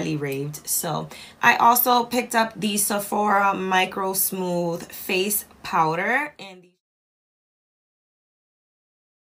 raved. So I also picked up the Sephora Micro Smooth Face Powder in the shade Medium. Looks like